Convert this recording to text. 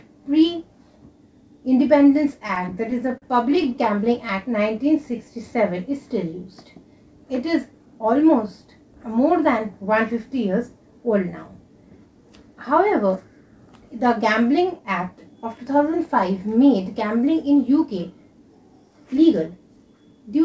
pre Independence Act, that is the Public Gambling Act 1967, is still used. It is almost more than 150 years old now. However, the Gambling Act of 2005 made gambling in UK legal due